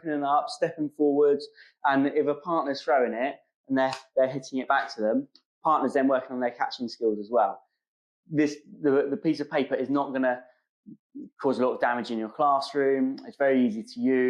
opening up, stepping forwards, and if a partner's throwing it and they're, they're hitting it back to them, partner's then working on their catching skills as well. This the, the piece of paper is not going to cause a lot of damage in your classroom. It's very easy to use.